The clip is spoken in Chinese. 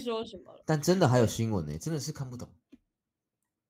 说什么了。但真的还有新闻呢，真的是看不懂。